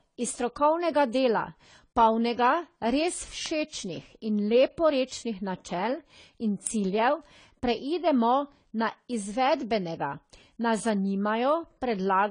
iz strokovnega dela, polnega res všečnih in leporečnih načel in ciljev preidemo na izvedbenega, nas zanimajo predlagane